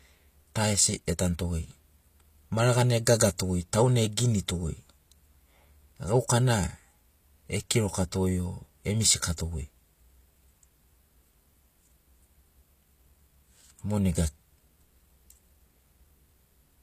ta asi getanutogoi maragana egagatogoi tauna eginitogoi gaukana ekirokatogoi emisikatogoi mo nega